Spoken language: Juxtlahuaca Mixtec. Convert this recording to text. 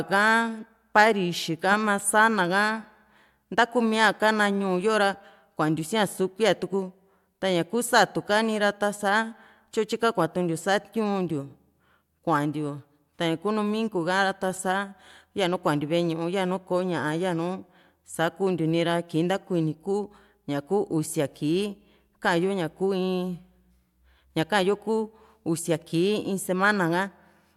ka parixi ka masana ka ntakumia kana ñuu yo´ra kuantiu síaa sukuiya tuku ta ñaku satu ka nira ta´sa tyo tyika kuatukuntiu satiuntiu kuantiu ñaku numingu ka´ra sa yanu kuantiu ve´e ñuu ya nu koo´ña yanu sakuntiuni ra kii ntakuini ku ñaku usia kii kaayo ña ku in ña ka´yo kuu usia kii in semana ka